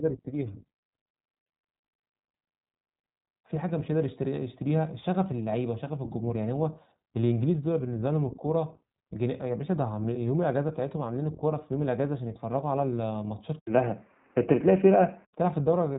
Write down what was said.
هيقدر يشتريها في حاجه مش قادر يشتري يشتريها شغف اللعيبه شغف الجمهور يعني هو الانجليز دول بالنسبه لهم الكوره جن... يا باشا ده عامل- يوم الاجازه بتاعتهم عاملين الكوره في يوم الاجازه عشان يتفرجوا على الماتشات كلها انت بتلاقي فرقه بتلعب في الدوره